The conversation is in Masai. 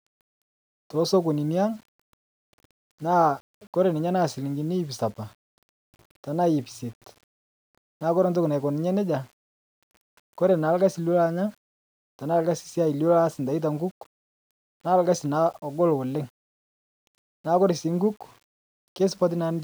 te sokonini ang' naa kore ninye naa silinkini hip sapa tanaa hip iset naa kore ntoki naiko ninye neja kore naa lgasi lulo anya tanaa lgasi siai lilo anya itaita nkuk naa lgasi naa ogol oleng', naa kore sii nkuuk kesupati naa ninche